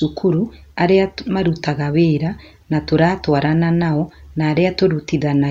cukuru, arĩa marutaga wĩra na tũratwarana nao, na arĩa tũrutithanagia